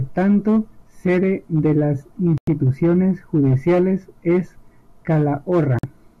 tanto sede de las instituciones judiciales es Calahorra.